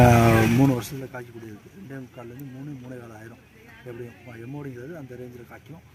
மூணு வருஷத்தில் காய்க்கக்கூடியது ரெண்டே முக்கால்லேருந்து மூணு மூணே வேலை ஆயிரும் எப்படியும் எம்மோடிங்கிறது அந்த ரேஞ்சில் காய்க்கும்